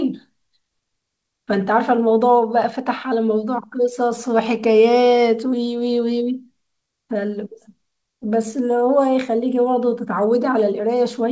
تاريخ فانت عارفه الموضوع بقى فتح على موضوع قصص وحكايات وي وي وي وي. بس اللي هو يخليكي برضه تتعودي على القراية شوية